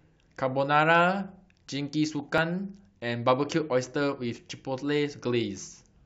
Carbonara Jingisukan and Barbecued Oysters with Chipotle Glaze